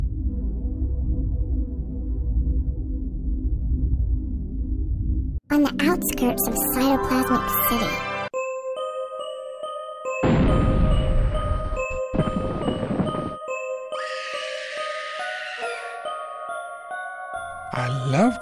on the outskirts of Cytoplasmic City. I love